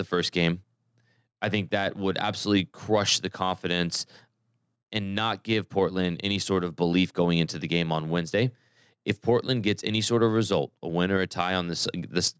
the first game, I think that would absolutely crush the confidence and not give Portland any sort of belief going into the game on Wednesday. If Portland gets any sort of result, a win or a tie on this this